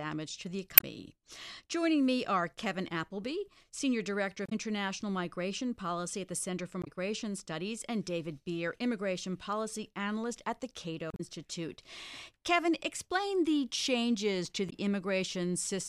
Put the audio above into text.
damage to the economy. Joining me are Kevin Appleby, Senior Director of International Migration Policy at the Center for Migration Studies, and David Bier, Immigration Policy Analyst at the Cato Institute. Kevin, explain the changes to immigration